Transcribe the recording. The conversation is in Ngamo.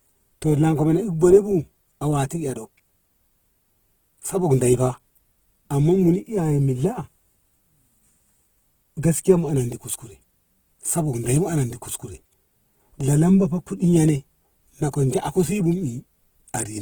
to lan ko i bone bu a wati eh ɗo sabo ga dei fa amma muni ya milla gaskiya mu ana di kuskure la lamba fa kudi ya nei yyo a kwance si bu nei? a dina